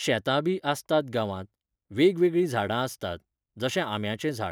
शेतां बी आसतात गांवांत, वेगवेगळी झाडां आसतात, जशें आंब्याचें झाड.